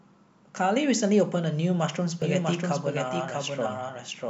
Carlee recently opened a new Mushroom Spaghetti Carbonara restaurant